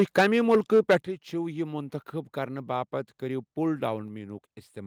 کَمہِ مُلکہٕ پٮ۪ٹھٕ چھِو یہِ منتخب کرنہٕ باپتھ کٔرِو پُل ڈاوُن مینوُک استعمال۔